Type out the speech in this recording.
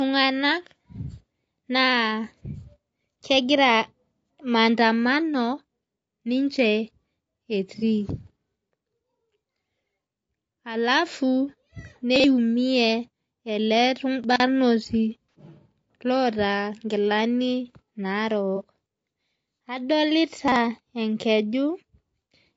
tunganak naa kegira maandamano ninche etii alafu neimue ele barnoti lotaa inkilani narook adolita ekeju